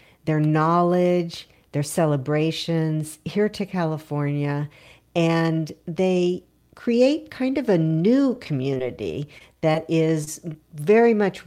their knowledge, their celebrations here to California. And they create kind of a new community that is very much